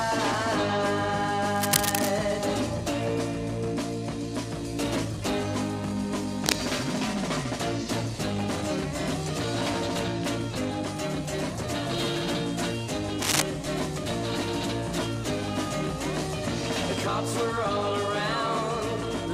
The cops were all around.